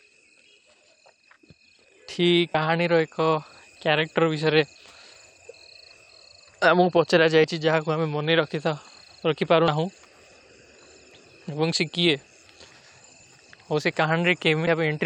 ଅପନା ଗୋଟେ, ପରୀ, ଭୁମିକାରୋଂ ନା ବତାଂତୋ, କହାନୀରେ, ଜେ କୀ ଜହାଂ କୋ ଆମେଂ ମନନେ ରଖୀ ବାରେଂ ନହୀଂ। ଏବଂଗ ସୀ କୀ ହୈ ଆଉ କେମିଦୀ ପହନ ଚିଲା, ତହାଂ ଭୀ ସରେ ପଚ୍ଚରା